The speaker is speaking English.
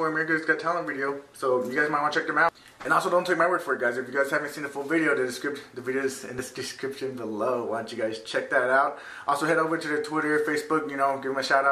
America's Got Talent video, so you guys might want to check them out. And also don't take my word for it guys, if you guys haven't seen the full video, the, description, the video is in the description below. Why don't you guys check that out. Also head over to their Twitter, Facebook, you know, give them a shout